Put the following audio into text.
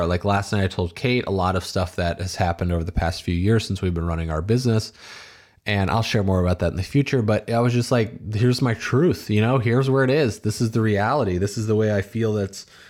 Like last night, I told Kate a lot of stuff that has happened over the past few years since we've been running our business. And I'll share more about that in the future. But I was just like, here's my truth. You know, here's where it is. This is the reality. This is the way I feel. That's